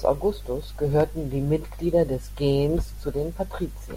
Augustus gehörten die Mitglieder des "gens" zu den Patriziern.